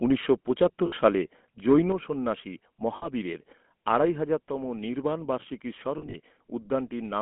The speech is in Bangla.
উনিশশো পঁচাত্তর সালে জৈন সন্ন্যাসী মহাবীরের আড়াই হাজার তম নির্বাণ বার্ষিকীর স্মরণে উদ্যানটির